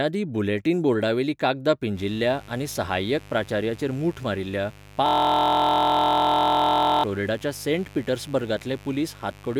आदीं बुलेटिन बोर्डावेलीं कागदां पिंजिल्ल्या आनी सहाय्यक प्राचार्याचेर मूठ मारिल्ल्या, पांच फ्लोरिडाच्या सेंट पीटर्सबर्गांतले पुलीस हातकडयो